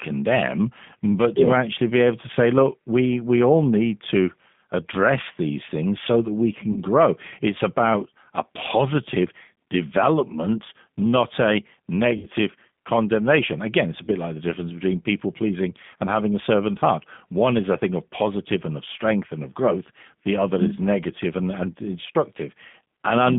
condemn, but to yeah. actually be able to say, look, we, we all need to address these things so that we can grow. It's about a positive development, not a negative condemnation. Again, it's a bit like the difference between people pleasing and having a servant heart. One is a thing of positive and of strength and of growth, the other is negative and, and destructive. And